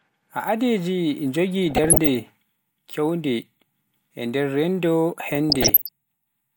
Aadaaji ina njogii darnde keewnde e nder renndo hannde,